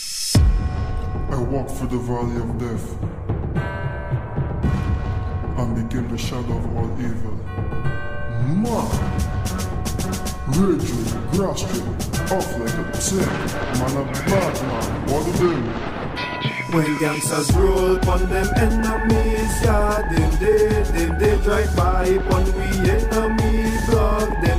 I walk through the valley of death and became the shadow of all evil. Man, Raging, grasping, off like a tick. Man, a bad man, what do they? When gangsters roll pon them enemies, yeah, them they, them they drive by pon